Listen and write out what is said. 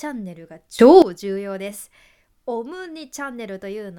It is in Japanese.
ャンネルが超重要です。オムニチャンネルというの